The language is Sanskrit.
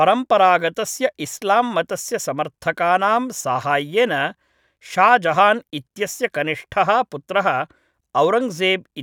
परम्परागतस्य इस्लाम्मतस्य समर्थकानां साहाय्येन शाहजहाँ इत्यस्य कनिष्ठः पुत्रः औरङ्गज़ेब्